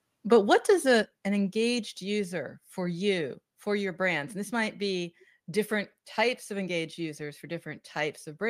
But what does a, an engaged user for you, for your brands, and this might be different types of engaged users for different types of